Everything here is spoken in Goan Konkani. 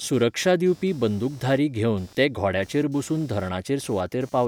सुरक्षा दिवपी बंदूकधारी घेवन ते घोड्याचेर बसून धरणाचे सुवातेर पावले.